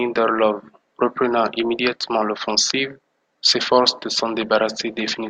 d'Orlov, reprenant immédiatement l'offensive, s'efforcent de s'en débarrasser